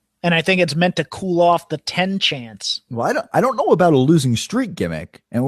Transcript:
And I think it's meant to cool off the 10 chance. Well, I don't I don't know about a losing streak gimmick and